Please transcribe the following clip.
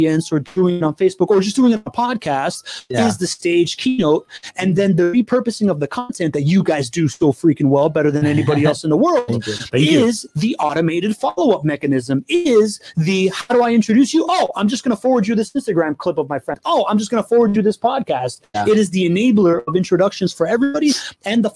audience or doing it on Facebook or just doing a podcast yeah. is the stage keynote and then the repurposing of the content that you guys do so freaking well, better than anybody else in the world, Thank Thank is you. the automated follow up mechanism. Is the how do I introduce you? Oh, I'm just going to forward you this Instagram clip of my friend. Oh, I'm just going to forward you this podcast. Yeah. It is the enabler of introductions for everybody and the